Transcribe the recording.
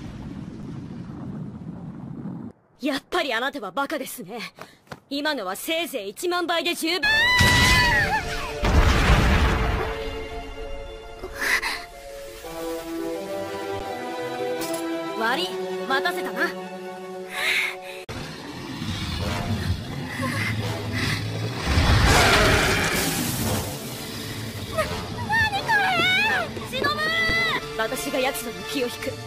やっぱりあなたはバカですね今のはせいぜい1万倍で十分悪い待たせたな私が奴らの気を引く